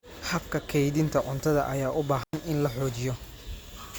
Habka kaydinta cuntada ayaa u baahan in la xoojiyo.